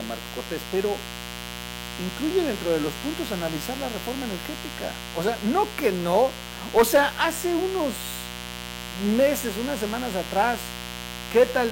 Marco Cortés, pero incluye dentro de los puntos analizar la reforma energética. O sea, no que no. O sea, hace unos meses, unas semanas atrás, ¿qué tal